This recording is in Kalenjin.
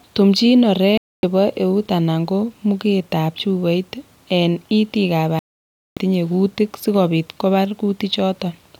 tumjin orek chebo eut anan ko mugetab chupoit en itikab netinye kutik sikobiit kobar kutikchoto